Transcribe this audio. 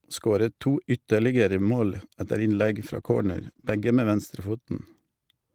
scoret to ytterligere mål etter innlegg fra corner , begge med venstrefoten.